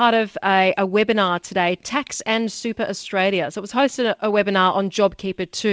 of a, a webinar today, Tax and Super Australia. So it was hosted a, a webinar on JobKeeper